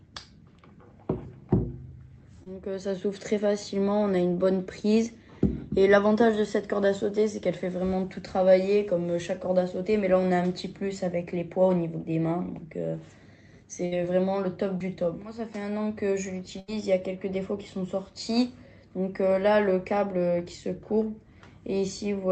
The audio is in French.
Donc euh, ça s'ouvre très facilement, on a une bonne prise. Et l'avantage de cette corde à sauter, c'est qu'elle fait vraiment tout travailler, comme euh, chaque corde à sauter. Mais là, on a un petit plus avec les poids au niveau des mains. Donc euh, c'est vraiment le top du top. Moi, ça fait un an que je l'utilise. Il y a quelques défauts qui sont sortis. Donc là, le câble qui se courbe. Et ici, vous